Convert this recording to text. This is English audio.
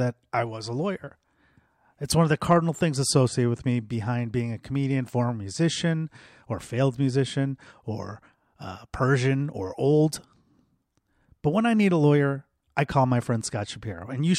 that I was a lawyer. It's one of the cardinal things associated with me behind being a comedian, former musician, or failed musician, or uh, Persian, or old. But when I need a lawyer, I call my friend Scott Shapiro, and you